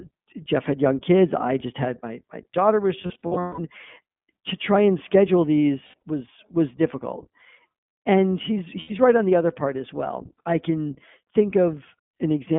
Jeff had young kids. I just had my my daughter was just born. To try and schedule these was was difficult. And he's he's right on the other part as well. I can think of an